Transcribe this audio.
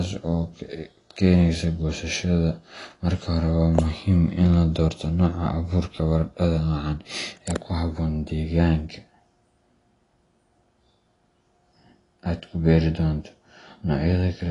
hore, waxaa muhiim ah in la doorto nooca abuurka baradhada macaan ee ku habboon deegaanka aad ku beeri doonto. Noocyada kala